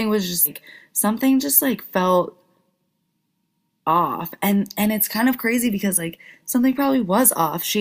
was just like something just like felt off and and it's kind of crazy because like something probably was off she